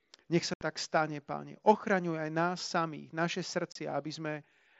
Nech sa tak stane, páne. Ochraňuj aj nás samých, naše srdcia, aby sme,